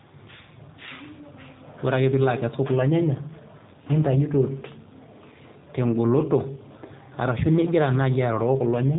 ore ake piilo akesu kulo ilnyanya nintaiyo te ngoloto arashu nigira naa aoroo kulo ilnyanya